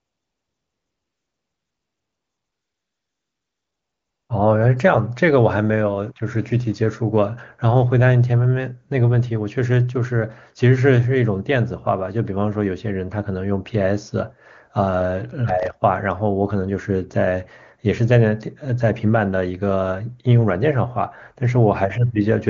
哦，原来这样，这个我还没有就是具体接触过。然后回答你前面面那个问题，我确实就是其实是是一种电子化吧，就比方说有些人他可能用 PS，呃来嗯画，然后我可能就是在也是在那电呃在平板的一个应用软件上画，但是我还是比较觉